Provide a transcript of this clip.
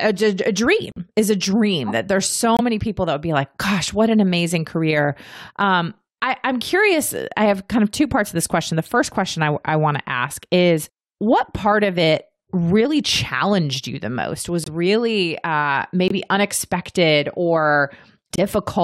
a, a, dream is a dream that there's so many people that would be like gosh what an amazing career um, I, am curious i have kind of two parts of this question the first question I, I want to ask is what part of it really challenged you the most was really uh, maybe unexpected or difficult